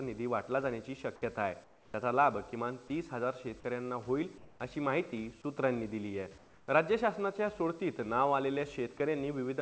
निधी वाटला जाण्याची शक्यता आहे त्याचा लाभ किमान तीस हजार शेतकऱ्यांना होईल अशी माहिती सूत्रांनी दिली आहे राज्य शासनाच्या सोडतीत नाव आलेल्या शेतकऱ्यांनी विविध